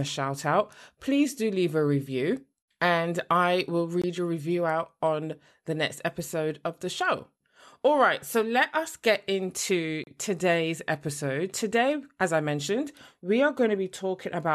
shout out, please do leave a review, and I will read your review out on the next episode of the show. All right, so let us get into today's episode. Today, as I mentioned, we are going to be talking about